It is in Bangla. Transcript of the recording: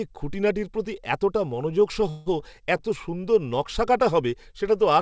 খুঁটিনাটির প্রতি এতটা মনোযোগ সহ এত সুন্দর নকশাকাটা হবে সেটা তো